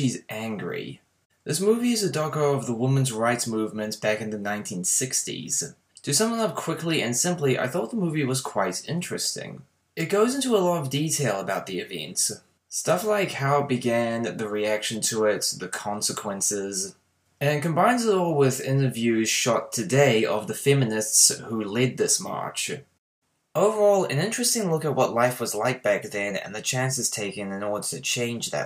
She's Angry. This movie is a doco of the women's rights movement back in the 1960s. To sum it up quickly and simply, I thought the movie was quite interesting. It goes into a lot of detail about the events, Stuff like how it began, the reaction to it, the consequences, and combines it all with interviews shot today of the feminists who led this march. Overall, an interesting look at what life was like back then and the chances taken in order to change that